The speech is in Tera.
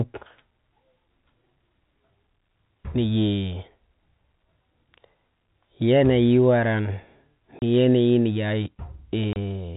duk, ngike yanayi waran yanayi ngike